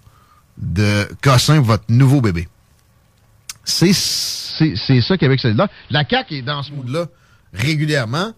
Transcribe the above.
de cossins, votre nouveau bébé. C'est ça Québec là. La CAQ est dans ce mood-là régulièrement,